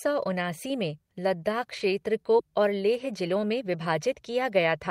सौ उनासी में लद्दाख क्षेत्र को और लेह जिलों में विभाजित किया गया